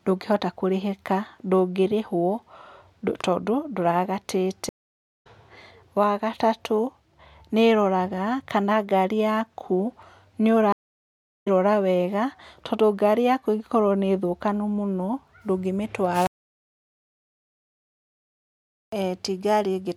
ndũngĩhota kũrĩhĩka, ndũngĩrĩhwo tondũ ndũragatĩte. Wa gatatũ, nĩ ĩroraga kana ngari yaku nĩ ũramĩrora wega, tondũ ngari yaku ĩngĩkorwo nĩ thũkanu mũno ndũngĩmĩtwara, ti ngari